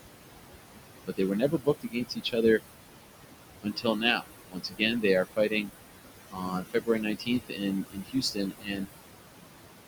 but they were never booked against each other until now. Once again, they are fighting on February 19th in in Houston, and